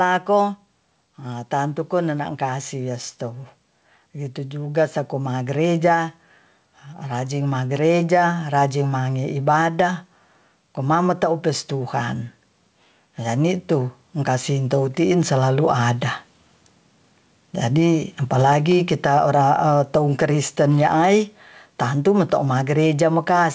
lako ha tantu ku na'na kasih wiyas tou witujuga sakoma gereja rajin ma gereja rajin mange ibadah komameupas stou tuhan yani'tu kasih intou ti'in solalu ada jadi apalagi kita orang tou keristen na'ai tantu meto'ma gereja mekasa